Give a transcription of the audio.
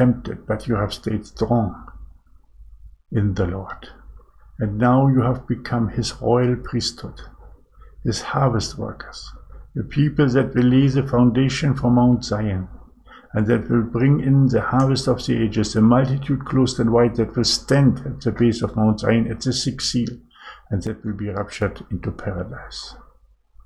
tempted, but you have stayed strong in the Lord. And now you have become his royal priesthood, his harvest workers, the people that will lay the foundation for Mount Zion, and that will bring in the harvest of the ages, a multitude close and white that will stand at the base of Mount Zion at the sixth seal, and that will be raptured into paradise.